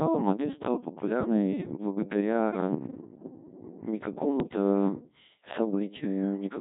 модель стала популярной благодаря не какому-то событию, не